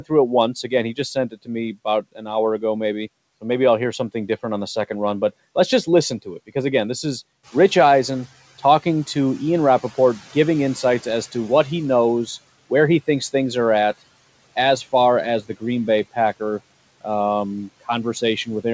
through it once. Again, he just sent it to me about an hour ago, maybe. So maybe I'll hear something different on the second run. But let's just listen to it because, again, this is Rich Eisen talking to Ian Rapoport, giving insights as to what he knows, where he thinks things are at, as far as the Green Bay Packer um, conversation with